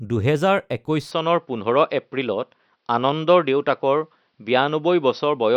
২০২১ চনৰ ১৫ এপ্ৰিলত আনন্দৰ দেউতাকৰ ৯২ বছৰ